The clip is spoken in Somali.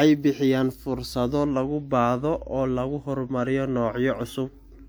bixiyaan fursado lagu baadho oo lagu horumariyo noocyo cusub.